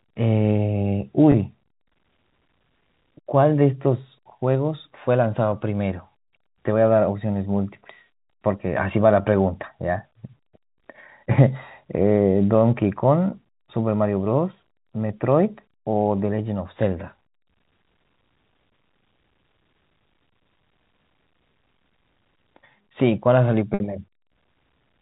Eh, uy. ¿Cuál de estos juegos fue lanzado primero? Te voy a dar opciones múltiples, porque así va la pregunta, ¿ya? Eh, Donkey Kong, Super Mario Bros., Metroid o The Legend of Zelda. Sí, ¿cuál ha salido primero?